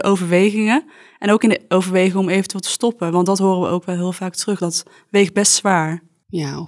overwegingen. En ook in de overweging om eventueel te stoppen. Want dat horen we ook wel heel vaak terug. Dat weegt best zwaar. Ja,